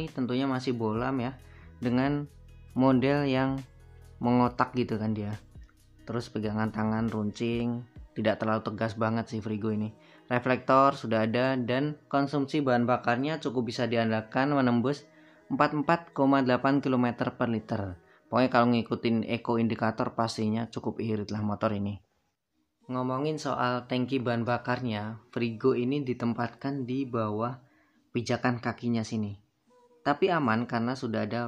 nih tentunya masih bolam ya dengan model yang mengotak gitu kan dia terus pegangan tangan runcing tidak terlalu tegas banget sih Frigo ini reflektor sudah ada dan konsumsi bahan bakarnya cukup bisa diandalkan menembus 44,8 km per liter pokoknya kalau ngikutin eco indikator pastinya cukup irit lah motor ini ngomongin soal tangki bahan bakarnya Frigo ini ditempatkan di bawah pijakan kakinya sini. Tapi aman karena sudah ada